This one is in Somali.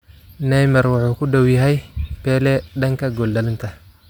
Neymar wuxuu ku dhow yahay Pele danka gool dhalinta.